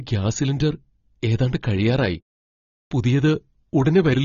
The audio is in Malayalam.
ഗ്യാസ് സിലിണ്ടർ ഏതാണ്ട് കഴിയാറായി. പുതിയത് ഉടനേ വരില്ലേ?